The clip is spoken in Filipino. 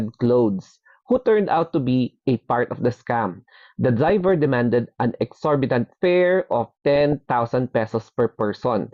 clothes who turned out to be a part of the scam. The driver demanded an exorbitant fare of 10,000 pesos per person